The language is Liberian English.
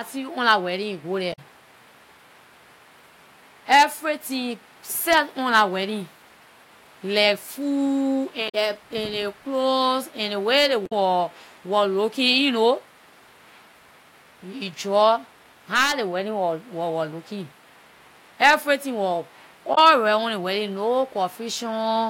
you on their wedding you go there, everything set on that wedding. Like food, and ley clothes and ley way the wor looking ehn you know. You enjoy how the wedding wor looking, everything was alright on the wedding; no confusion,